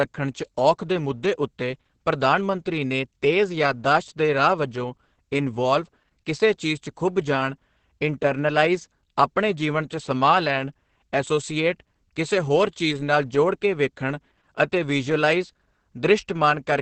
ਰੱਖਣ 'ਚ ਔਖ ਦੇ ਮੁੱਦੇ ਉੱਤੇ ਪ੍ਰਧਾਨ ਮੰਤਰੀ ਨੇ ਤੇਜ਼ ਯਾਦਦਾਸ਼ਤ ਦੇ ਰਾਹ ਵਜੋਂ ਇਨਵੌਲਵ ਕਿਸੇ ਚੀਜ਼ 'ਚ ਖੁਭ ਜਾਣ, ਇੰਟਰਨਲਾਈਜ਼ ਆਪਣੇ ਜੀਵਨ 'ਚ ਸਮਾ ਲੈਣ, ਐਸੋਸੀਏਟ ਕਿਸੇ ਹੋਰ ਚੀਜ਼ ਨਾਲ ਜੋੜ ਕੇ ਵੇਖਣ ਅਤੇ ਵਿਜ਼ੁਅਲਾਈਜ਼ ਦ੍ਰਿਸ਼ਟਮਾਨ ਕਰ